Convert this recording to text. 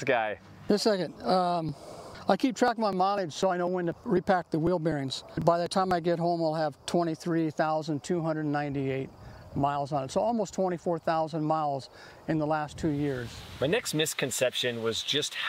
guy. Just a second. Um, I keep track of my mileage so I know when to repack the wheel bearings. By the time I get home, I'll have 23,298 miles on it. So almost 24,000 miles in the last two years. My next misconception was just how